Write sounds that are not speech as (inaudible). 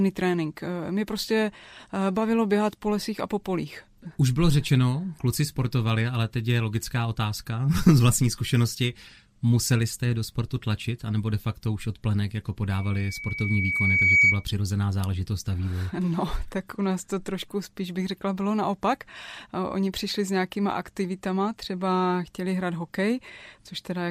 trénink. Eh, mě prostě bavilo běhat po lesích a po polích. Už bylo řečeno, kluci sportovali, ale teď je logická otázka (laughs) z vlastní zkušenosti. Museli jste je do sportu tlačit, anebo de facto už od plenek jako podávali sportovní výkony, takže to byla přirozená záležitost a vývoj? No, tak u nás to trošku spíš bych řekla bylo naopak. Oni přišli s nějakýma aktivitama, třeba chtěli hrát hokej, což teda